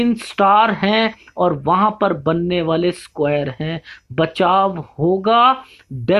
star हैं और वहाँ पर बनने वाले स्क्वायर हैं बचाव होगा